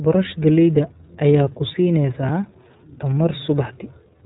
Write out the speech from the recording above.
Boorash galleyda ayaa ku siinaysa tamar subaxdii.